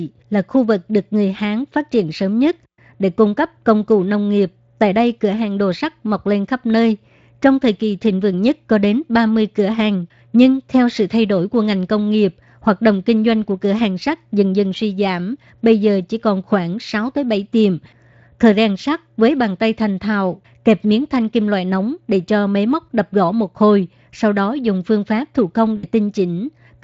là khu vực được người Hán phát triển sớm nhất để cung cấp công cụ nông nghiệp. Tại đây, cửa hàng đồ sắt mọc lên khắp nơi. Trong thời kỳ thịnh vượng nhất có đến 30 cửa hàng, nhưng theo sự thay đổi của ngành công nghiệp, hoạt động kinh doanh của cửa hàng sắt dần dần suy giảm, bây giờ chỉ còn khoảng 6 tới 7 tiệm. Thời rèn sắt với bàn tay thành thạo, kẹp miếng thanh kim loại nóng để cho máy móc đập gõ một hồi, sau đó dùng phương pháp thủ công tinh chỉnh.